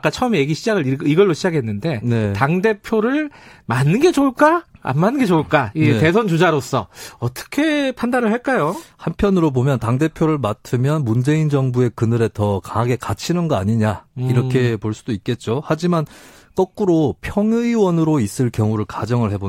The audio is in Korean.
아까 처음에 얘기 시작을 이걸로 시작했는데 네. 당 대표를 맞는 게 좋을까? 안 맞는 게 좋을까? 이 네. 대선 주자로서 어떻게 판단을 할까요? 한편으로 보면 당 대표를 맡으면 문재인 정부의 그늘에 더 강하게 갇히는 거 아니냐 이렇게 음. 볼 수도 있겠죠. 하지만 거꾸로 평의원으로 있을 경우를 가정을